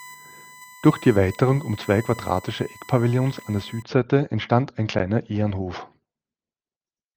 Durch die Erweiterung um zwei quadratischen Eckpavillons an der Südseite entstand ein kleiner Ehrenhof.